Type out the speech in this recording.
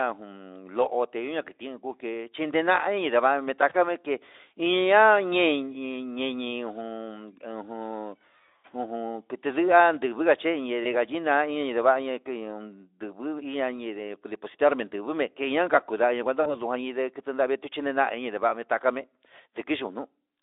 jun lo'o ti iña ke tin nguke chindena nava'a ndetaka meke iña'a ñee iñi yeñi jun ujun ujun kitindi lia ndivi kachen yee de gallina iin ndevaña jekuun iña'a ñinde depositarme denguña teaña ñanka kunda cuenta ngudu nduinde kitivave tuchenaya inindame taka me'e dikiyun.